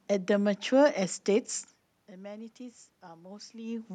at the mature estates amenities are mostly